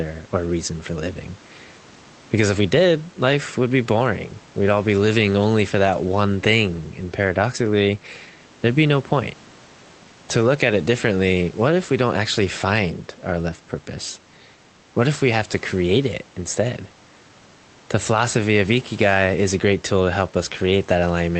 or reason for living. Because if we did, life would be boring. We'd all be living only for that one thing, and paradoxically, there'd be no point. To look at it differently, what if we don't actually find our life purpose? What if we have to create it instead? The philosophy of Ikigai is a great tool to help us create that alignment